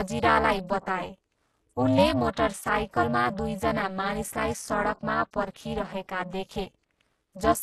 जजिरालाई बताए, उनले मोटरसाइकलमा दुईजना मानिसलाई सडकमा पर्खिरहेका देखे, जसले